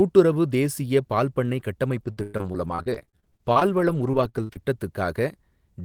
கூட்டுறவு தேசிய பால்பண்ணைக் கட்டமைப்புத் திட்டம் மூலமாக பால்வளம் உருவாக்கல் திட்டத்துக்காக